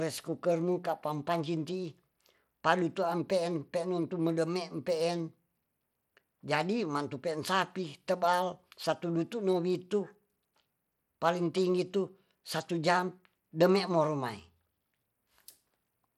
reskukernu kapapanciti panutu ampean ampenutu mendeme empheng jadi matuensapi tebal satu dutu nobitu paling tinggi itu satu jam dememoromae.